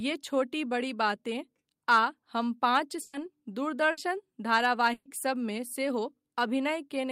'ये छोटी बड़ी बातें' आ 'हम पाँच' सन दूरदर्शन धारावाहिकसभमे सेहो अभिनय कयने